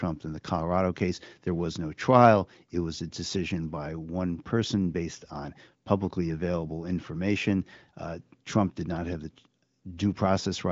Trump than the Colorado case. There was no trial; it was a decision by one person based on publicly available information. Uh, Trump did not have the due process